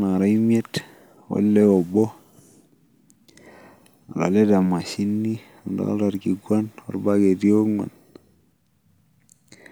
naara imiet, olee obo. nadol emashini, adolta irkikuan. ornaketi oonguan.